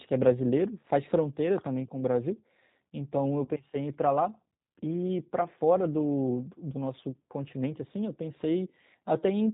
que é brasileiro, faz fronteira também com o Brasil. Então, eu pensei em ir para lá. E para fora do, do nosso continente, assim, eu pensei até ir